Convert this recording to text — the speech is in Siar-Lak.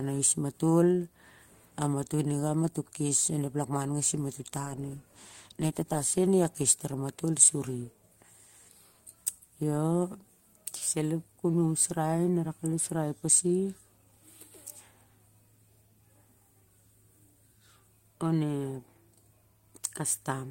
ais matol a matoh a nigau matoh kes onep lakman nasim matoh tan. Onep kastom,